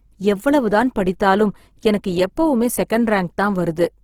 எவ்வளவுதான் படித்தாலும் எனக்கு எப்பவுமே செகண்ட் ரேங்க் தான் வருது